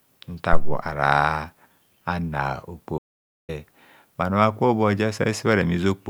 nta gwo ara ana okpoho gwenne bhanor bhakubho boja sa se bha remiza